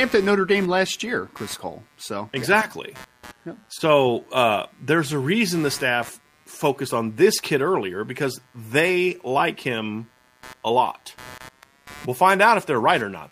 at Notre Dame last year, Chris Cole. So exactly. Yeah. So uh, there's a reason the staff focused on this kid earlier because they like him a lot. We'll find out if they're right or not.